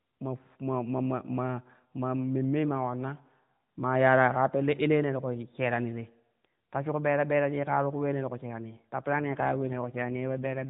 ma mam-ma-ma-ma memme maa ulanna maa yara kaa pelle ule ya ne tiku sherani te ta shik ɓere ɓere kaya ti ku ulee na shara ni ya ta penanii ka ya ulee ne ti ku sheranni yei ule ɓere